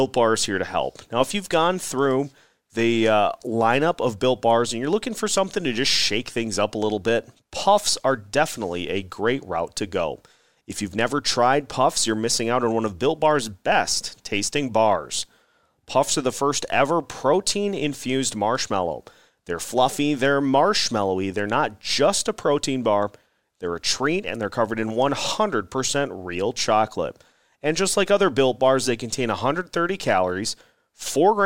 Built Bar is here to help. Now, if you've gone through the uh, lineup of Built Bars and you're looking for something to just shake things up a little bit, Puffs are definitely a great route to go. If you've never tried Puffs, you're missing out on one of Built Bar's best tasting bars. Puffs are the first ever protein infused marshmallow. They're fluffy, they're marshmallowy, they're not just a protein bar, they're a treat, and they're covered in 100% real chocolate. And just like other built bars, they contain 130 calories, 4